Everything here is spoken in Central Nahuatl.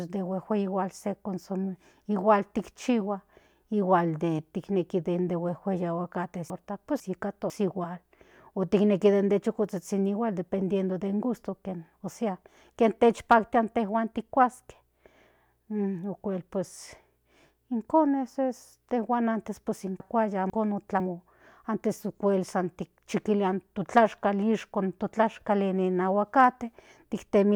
de huejuei igual tikchihua igual tikneki den de huejuei aguacates nikan torta pues igual otikneki den de chikozhizhin pues igual dependiendo den gusto ósea kn techhpaktin intrjua kikuaske okuel aveces ijkon huan antes ijkon otlakuaya antes okual otikuaya kalishk in tlashkal nikan aguacate tlalilia